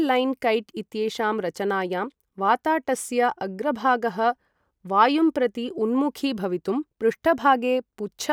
line kite इत्येषां रचनायां, वाताटस्य अग्रभागः वायुं प्रति उन्मुखी भवितुं, पृष्ठभागे पुच्छः